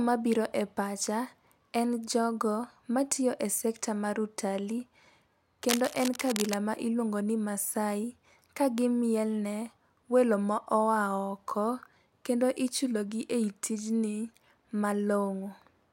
mabiro e pacha en jogo matiyo e sekta mar utalii .Kendo en kabila ma iluongo ni maasai, ka gimielne welo ma oa oko, kendo ichulogi ei tijni malong'o.